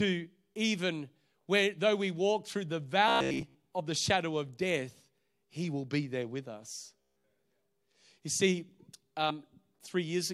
to even where though we walk through the valley of the shadow of death, he will be there with us. You see, um, three years